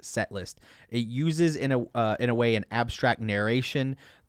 set list. It uses in a uh, in a way an abstract narration.